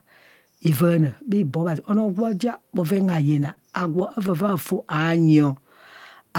avạạna bhibo obhazio, omọọ gwa ja bhoren hayina aguro avava afo oanyiọ